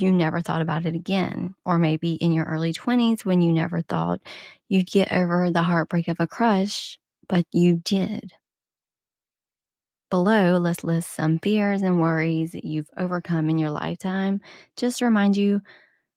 never thought about it again. Or maybe in your early 20s when you never thought you'd get over the heartbreak of a crush, but you did. Below, let's list some fears and worries that you've overcome in your lifetime, just to remind you